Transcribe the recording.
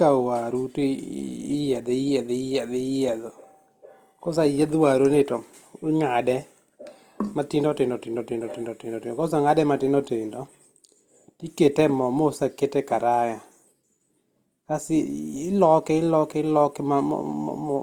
ikawo waru ti iyiethe iyiethe iyietho, koseyieth waruni to inga'de matindi matindo kosenga'de matindo tindo tikete e mo ma osekete e karaya kasto iloke iloke iloke ma